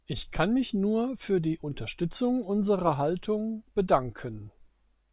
Ich kann mich nur für die Unterstützung unserer Haltung bedanken.